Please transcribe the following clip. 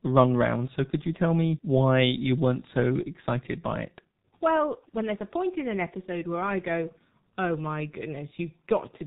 run round. So, could you tell me why you weren't so excited by it? Well, when there's a point in an episode where I go, oh my goodness, you've got to